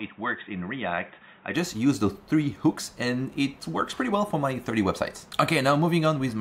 it works in React. I just use the three hooks and it works pretty well for my 30 websites. Okay, now moving on with